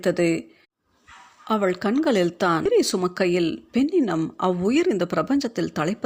ஜொலித்தது அவள் கண்களில் தான் உயிரை சுமக்கையில் பெண்ணினம் அவ்வுயிர் இந்த பிரபஞ்சத்தில்